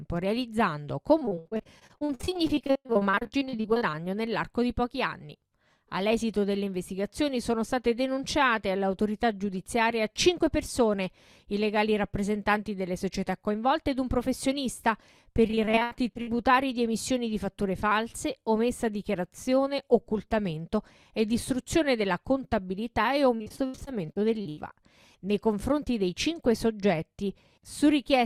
realizzando comunque un significativo margine di guadagno nell'arco di pochi anni. All'esito delle investigazioni sono state denunciate all'autorità giudiziaria cinque persone, i legali rappresentanti delle società coinvolte ed un professionista per i reati tributari di emissioni di fatture false, omessa dichiarazione, occultamento e distruzione della contabilità e omesso versamento dell'IVA nei confronti dei cinque soggetti, su richiesta